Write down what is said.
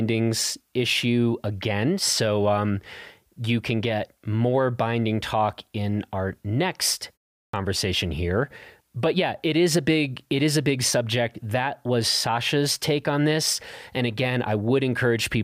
bindings issue again. So um, you can get more binding talk in our next conversation here. But yeah, it is a big it is a big subject. That was Sasha's take on this. And again, I would encourage people